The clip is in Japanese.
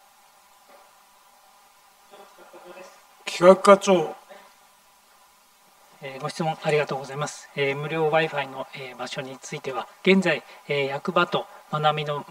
企画課長えご質問ありがとうございます。え無料 Wi-Fi の、え場所については、現在、え役場と学びの